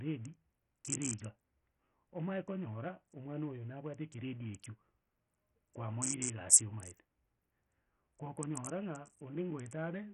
egrade kere iga. Omanye konyora, omwana oyo nabwate egrade ekio, kwamoire egasi omaete. Gokonyora ng'a onde ngoetare